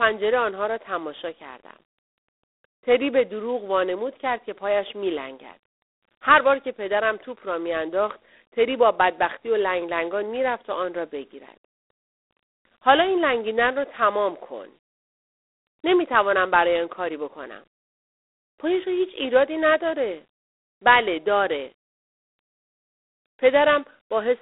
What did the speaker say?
پنجره آنها را تماشا کردم. تری به دروغ وانمود کرد که پایش میلنگد. هر بار که پدرم توپ را میانداخت تری با بدبختی و لنگ لنگان میرفت و آن را بگیرد. حالا این لنگیدن را تمام کن. نمیتوانم برای آن کاری بکنم. پایش تو هیچ ایرادی نداره. بله داره. پدرم با حس